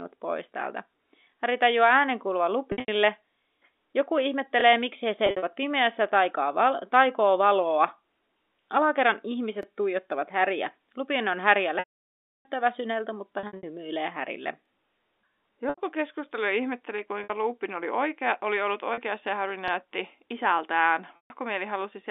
pois täältä. Häri tajuaa äänen kuulua Lupinille. Joku ihmettelee, miksi he seisovat pimeässä taikoo valoa, Alakerran ihmiset tuijottavat Häriä. Lupin on Häriä näyttää väsyneeltä, mutta hän hymyilee Härille. Joku keskustelu ihmetteli, kuinka Lupin oli, oikea, oli ollut oikeassa ja Harry näytti isältään. Vahkomieli halusi